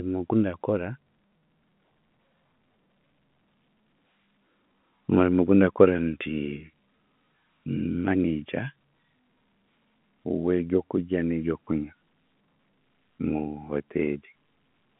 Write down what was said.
ogu ndakora, omurimo ogu ndakora ndi manager w'ebyokurya n'ebyokunywa mu hotel.